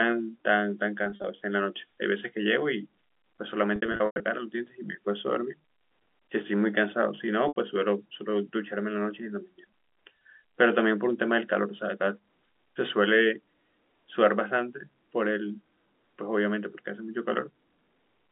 tan, tan, tan cansado esté en la noche. Hay veces que llego y pues solamente me lavo la cara, los dientes y me puedo a dormir. Si estoy muy cansado, si no, pues suelo, suelo ducharme en la noche y en la mañana. Pero también por un tema del calor, o sea, acá se suele sudar bastante por el, pues obviamente porque hace mucho calor.